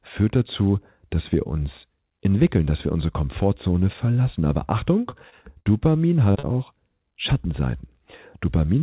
führt dazu, dass wir uns entwickeln, dass wir unsere Komfortzone verlassen. Aber Achtung, Dopamin hat auch Schattenseiten. Dopamin